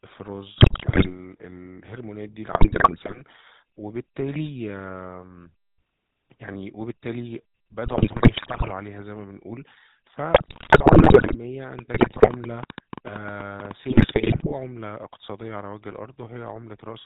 إفراز ال- الهرمونات دي عند الإنسان وبالتالي آم، يعني وبالتالي بدأوا إن هم يشتغلوا عليها زي ما بنقول فالعملة العلمية أنتجت عملة آه، سياسية وعملة اقتصادية على وجه الأرض وهي عملة رأس